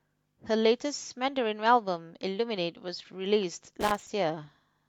her latest Mandarin album Illuminate was released last year